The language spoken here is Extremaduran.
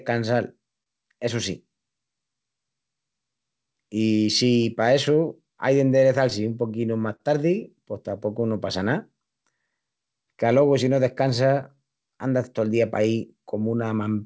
descansal, essu sí, i sí pa essu, ai d'enderezal-si un poquinu más tardi pos tapocu no passa ná. Qu'alogu si no descansas, andas tol día paí comu una